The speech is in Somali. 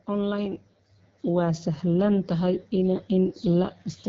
online waa sahlan tahay in la